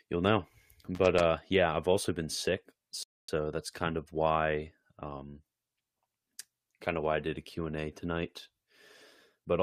you'll know. But uh, yeah, I've also been sick, so that's kind of why, um, kind of why I did a Q and A tonight. But